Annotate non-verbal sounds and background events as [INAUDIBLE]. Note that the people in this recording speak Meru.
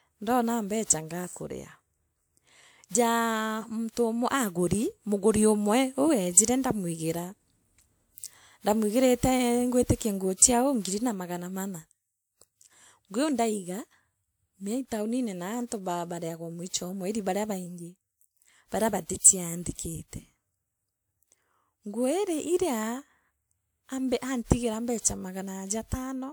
ndoona mbeecha ngakuria. Jaa muntu umwe aaguri muguri umwe weejire ndamwigira, ndamwigirite ingwitikia chia uu ngiri na magana mana, nguu iu ndaiga mea ii tauninen naa naa antu bariagwa mwicho oo mweria baria baingi baria batichoandikite nguo, iri iria [HESITATION] antigira mbeca magana matano.